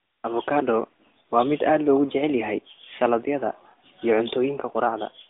Avocado waa mid aad loogu jecel yahay saladhyada iyo cuntooyinka quraacda.